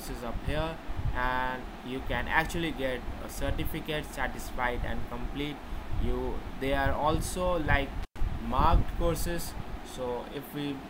courses up here and you can actually get a certificate satisfied and complete you they are also like marked courses so if we